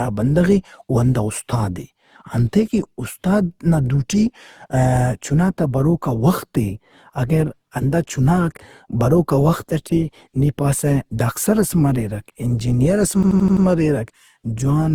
بندغ اے؟ او ہندا اُستاد اے۔ انتئے کہ استاد نا دوٹی چُناتا بروکا وخت اے۔ اگہ ہندا چُناک بروکا وخت ئٹے نی پاسہ ڈاکسرس مریرک، انجینئیرس مریرک، جوانو